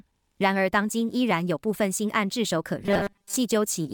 然而当今依然有部分新案炙手可热。细究起